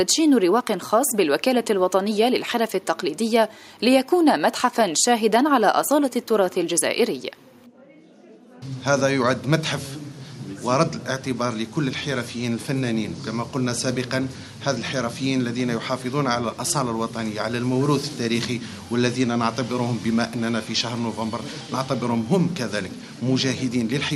تدشين رواق خاص بالوكالة الوطنية للحرف التقليدية ليكون متحفا شاهدا على أصالة التراث الجزائري هذا يعد متحف ورد الاعتبار لكل الحرفيين الفنانين كما قلنا سابقا هذ الحرفيين الذين يحافظون على الأصالة الوطنية على الموروث التاريخي والذين نعتبرهم بما أننا في شهر نوفمبر نعتبرهم هم كذلك مجاهدين